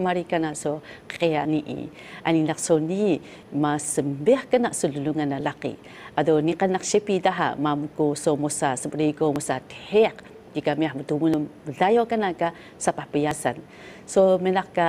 mari kana so qeqea ni ani naksoni ma sembeh kana sululungan laki ado ni nak sepi dah ma muko so musa ko musa tehek Kami harus betul-betul berdaya kanaka sapah piasan. So menaka